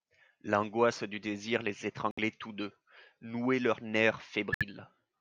L'angoisse du désir les étranglait tous deux, nouait leurs nerfs fébriles.